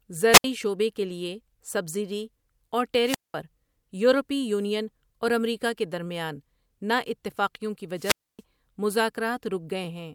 زرعی شعبے کے لیے سبسڈی اور ٹیرف پر یورپی یونین اور امریکہ کے درمیان نااتفاقیوں کی مذاکرات رک گئے ہیں۔